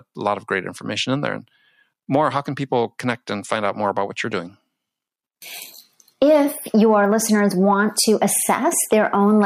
a lot of great information in there. And Maura, how can people connect and find out more about what you're doing? If your listeners want to assess their own